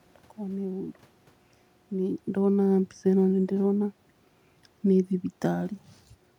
ndakone ũru. Ndona mbica ĩno nĩ ndĩrona nĩ thibitarĩ.